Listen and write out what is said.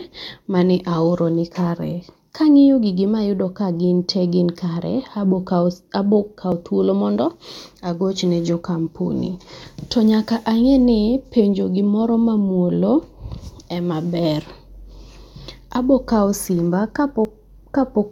mane aoro nikare. Ka ang'iyo gigi mayudo ni gin te nikare, abiro kawo thuolo mondo agoch ne jo kampuni to nyaka ang'e ni penjo gimoro mamuolo ema ber. Abiro kawo simba, kapok